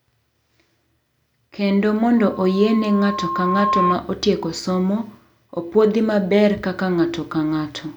kendo mondo oyiene ng’ato ka ng’ato ma otieko somo opuodhi maber kaka ng’ato ka ng’ato..